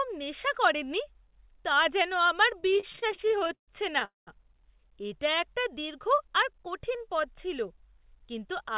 নেশা করেননি, তা যেন আমার বিশ্বাসই হচ্ছে না! এটা একটা দীর্ঘ আর কঠিন পথ ছিল, কিন্তু